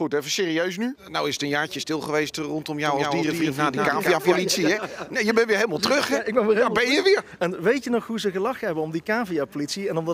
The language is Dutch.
Goed, even serieus nu. Nou is het een jaartje stil geweest rondom jou als dierenvriend na die cavia-politie. hè? Nee, je bent weer helemaal terug. Hè? Ja, ik ben weer helemaal... ben je weer. En weet je nog hoe ze gelachen hebben om die cavia-politie en om dat